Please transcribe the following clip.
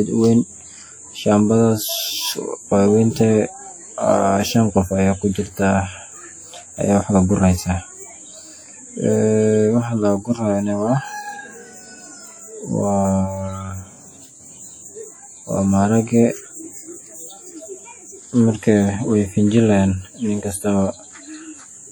u weyn, shambadhas waa wentehe aaa shan qof aya kujirta aya wax guri haysa waa maharage marka way finjilhayan